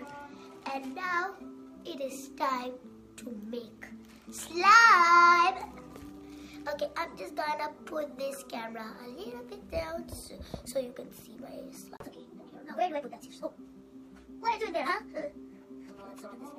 And now it is time to make slime. Okay, I'm just gonna put this camera a little bit down so, so you can see my slime. Okay, where do I put that? Oh. What are you doing there, huh? oh, open this box